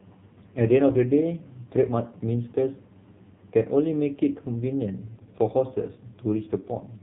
at the end of the day trade ministers can only make it convenient for horses to reach the pond